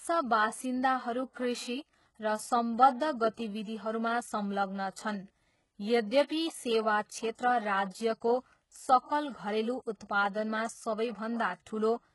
बासिन्दाहरू कृषि र सम्बद्ध गतिविधिहरूमा संलग्न छन्, यद्यपि सेवा क्षेत्र राज्यको सकल घरेलु उत्पादनमा सबैभन्दा ठुलो